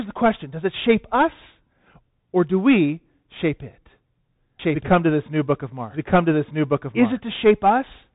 the question Does it shape us, or do we shape it? As we come to this new book of Mark, is it to shape us